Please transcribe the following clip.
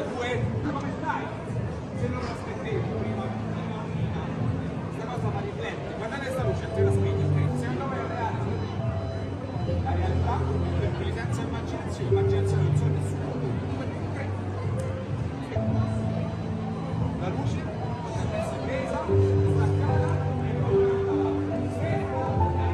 due come stai, se non lo aspettavo prima, prima, prima. Questa cosa fa riflettere, guardate questa luce, te la spegna. piccoli senza immaginazione, immaginazione non so nessuno, La luce potrebbe essere presa, staccata, e poi ferma,